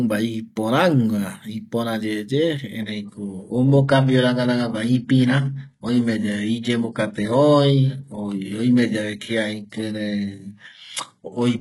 mƗmba ipöragueva, ipöra yeye ereiko ombocambio ranga rangagua ipïra oime yave iyembokate öi oime yave kia ikƗrei oipƗ